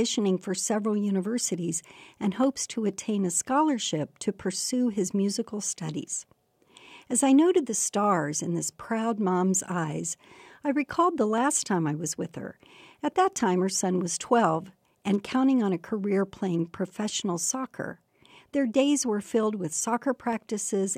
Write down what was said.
auditioning for several universities and hopes to attain a scholarship to pursue his musical studies. As I noted the stars in this proud mom's eyes, I recalled the last time I was with her. At that time, her son was 12 and counting on a career playing professional soccer. Their days were filled with soccer practices